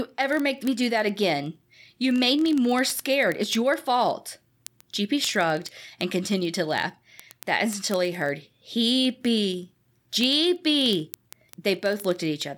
you ever make me do that again! You made me more scared. It's your fault. Jeepie shrugged and continued to laugh. That is until he heard, be GB. They both looked at each